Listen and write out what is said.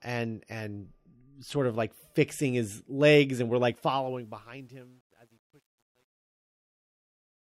and and sort of like fixing his legs and we're like following behind him as he pushes his legs forward like he's on a swing